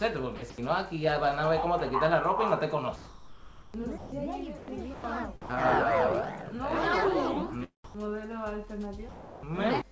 porque si no aquí ya van a ver cómo te quitas la ropa y no te conocen. No sé, ah, no, no, no. Modelo alternativo. ¿Me?